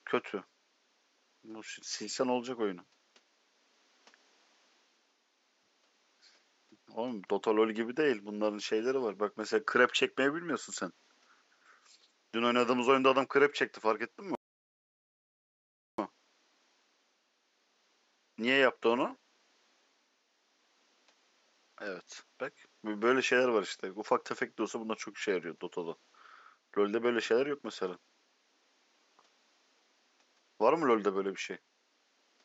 kötü. Bu şi- silsen olacak oyunu. Oğlum Dota LoL gibi değil. Bunların şeyleri var. Bak mesela krep çekmeyi bilmiyorsun sen. Dün oynadığımız oyunda adam krep çekti fark ettin mi? Niye yaptı onu? Evet. Bak böyle şeyler var işte. Ufak tefek de olsa bunlar çok işe yarıyor Dota'da. LoL'de böyle şeyler yok mesela. Var mı LoL'de böyle bir şey?